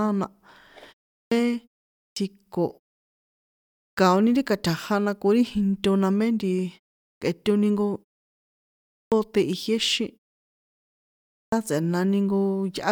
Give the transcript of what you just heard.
náná tsjiko, tsi̱ka̱oni ri ka̱tja̱ja na ko ri jinto namé ntii, tsjakꞌetoni nko, bóte ijiéxín, tsꞌe̱nani nko yꞌá